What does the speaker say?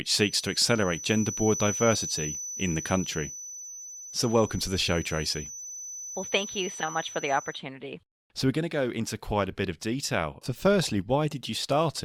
which seeks to accelerate gender board diversity in the country. So, welcome to the show, Tracy. Well, thank you so much for the opportunity. So, we're going to go into quite a bit of detail So, firstly, why did you start